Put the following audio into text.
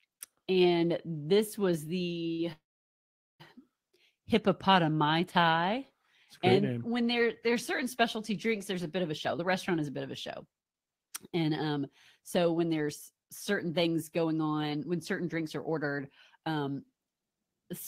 and this was the HippopotoMai-Tai. And name. when there there's certain specialty drinks, there's a bit of a show. The restaurant is a bit of a show. And um, so when there's certain things going on, when certain drinks are ordered, um,